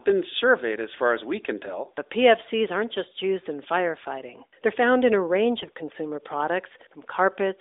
been surveyed as far as we can tell. But PFCs aren't just used in firefighting. They're found in a range of consumer products, from carpets